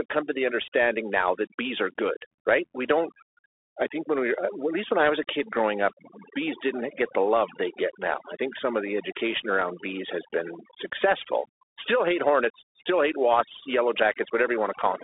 have come to the understanding now that bees are good, right? We don't I think when we uh, at least when I was a kid growing up, bees didn't get the love they get now. I think some of the education around bees has been successful. Still hate hornets, still hate wasps, yellow jackets, whatever you want to call them.